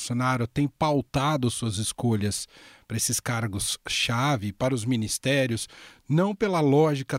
Bolsonaro tem pautado suas escolhas para esses cargos-chave, para os ministérios, não pela lógica